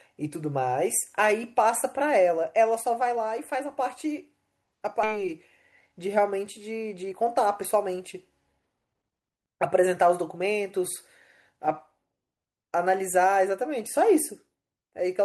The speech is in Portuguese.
e tudo mais. Aí passa pra ela. Ela só vai lá e faz a parte, a parte de, de realmente de, de contar pessoalmente, apresentar os documentos, a- analisar, exatamente, só isso. Aí que ela